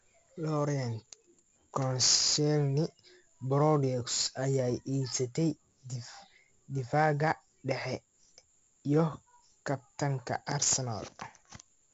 Laurent Koscielny: Bordeaux ayaa iibsatay difaaga dhexe iyo kabtanka Arsenal.